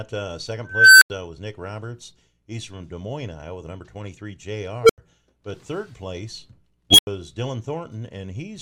uh, second uh, was Nick Roberts. He's from Des Moines, Iowa, the number 23 JR. But third place was Dylan Thornton, and he's